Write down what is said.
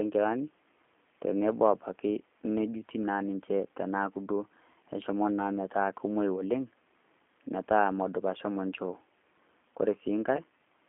nkilani tenebo abaki nejuti naa ninche tenaku duo eshomo naa metaa komwai oleng metaa medup ashomo nchoo, Kore sii nkae